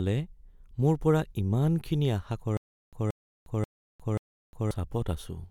মোৰ পৰা ইমানখিনি আশা কৰাৰ চাপত আছোঁ।